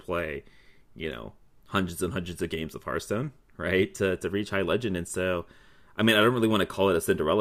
play, you know, hundreds and hundreds of games of Hearthstone, right? To to reach High Legend, and so. I mean, I don't really want to call it a Cinderella